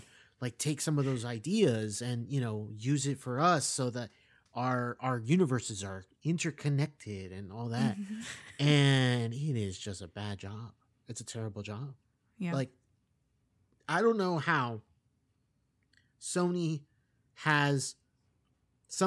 like take some of those ideas and you know use it for us so that our our universes are interconnected and all that. Mm-hmm. and it is just a bad job. It's a terrible job. Yeah. Like I don't know how Sony has something